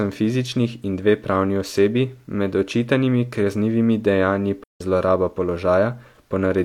fizičnih in dve pravni osebi, med očitanimi kaznivimi dejanji pa je zloraba položaja,